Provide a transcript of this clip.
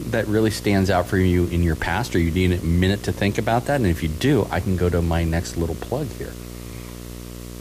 that really stands out for you in your past, or you need a minute to think about that? And if you do, I can go to my next little plug here.